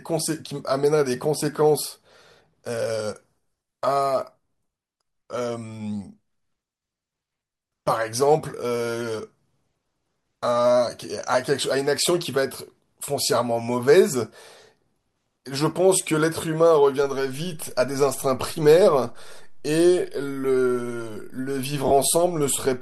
consé- qui amèneraient des conséquences euh, à, euh, par exemple, euh, à, à quelque- à une action qui va être foncièrement mauvaise, je pense que l'être humain reviendrait vite à des instincts primaires et le, le vivre ensemble ne serait